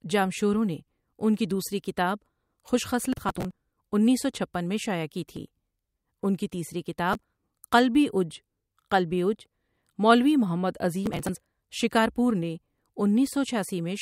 جامشورو نے ان کی دوسری کتاب خوش خصلت خاتون انیس سو چھپن میں شائع کی تھی ان کی تیسری کتاب قلبی اُج قلبی اڃ Maulvi Muhammad Azeem and sons, Shikarpur نے انیس سو چھاسی میں